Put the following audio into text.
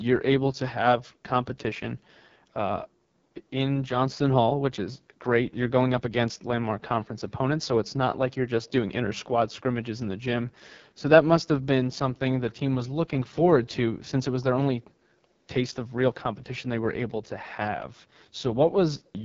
you're able to have competition uh, in Johnston Hall, which is great. You're going up against landmark conference opponents, so it's not like you're just doing inter squad scrimmages in the gym. So that must have been something the team was looking forward to since it was their only taste of real competition they were able to have. So, what was